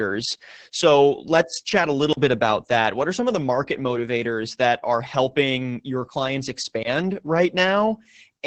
So let's chat a little bit about that. What are some of the market motivators that are helping your clients expand right now?